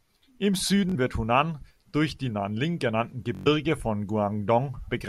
Im Süden wird Hunan durch die Nan Ling genannten Gebirge von Guangdong